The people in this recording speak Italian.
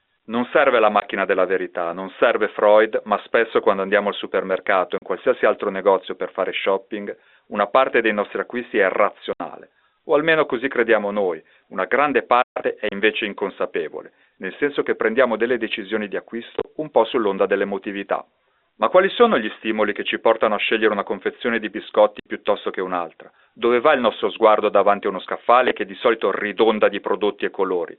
Non serve la macchina della verità, non serve Freud, ma spesso quando andiamo al supermercato o qualsiasi altro negozio per fare shopping, una parte dei nostri acquisti è razionale, o almeno così crediamo noi, una grande parte è invece inconsapevole, nel senso che prendiamo delle decisioni di acquisto un po' sull'onda dell'emotività. Ma quali sono gli stimoli che ci portano a scegliere una confezione di biscotti piuttosto che un'altra? Dove va il nostro sguardo davanti a uno scaffale che di solito ridonda di prodotti e colori,